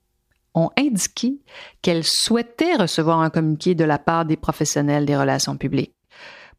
ont indiqué qu'elles souhaitaient recevoir un communiqué de la part des professionnels des relations publiques